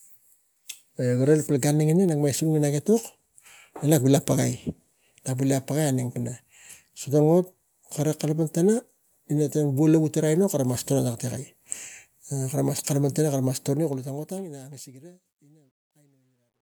e gara lo pan gan gara langina nak pisingi tang etok e nak vila pagai i nak vila pagai i pana so tang ot kara kalapang tana ina tang vua lava tara aino e kara mas tena ataktak gi kara mas kalapang ttana e rik pisingi ina aino alu.